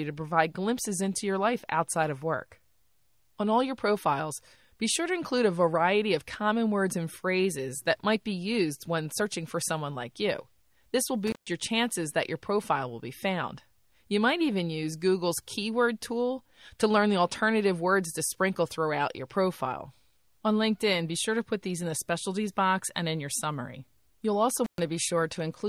to provide glimpses into your life outside of work. On all your profiles, be sure to include a variety of common words and phrases that might be used when searching for someone like you. This will boost your chances that your profile will be found. You might even use Google's keyword tool to learn the alternative words to sprinkle throughout your profile. On LinkedIn, be sure to put these in the specialties box and in your summary. You'll also to be sure to include